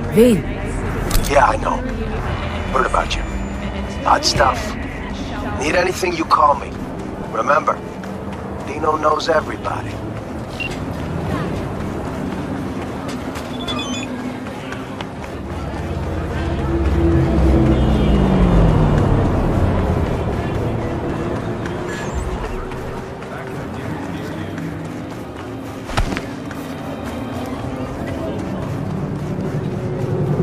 Vin. Yeah, I know. Heard about you. Odd stuff. Need anything, you call me. Remember, Dino knows everybody.